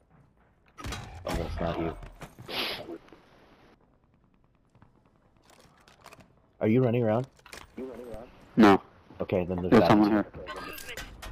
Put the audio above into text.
Oh, that's not you. Are you running around? You running around? No. Okay, then there's, there's someone here.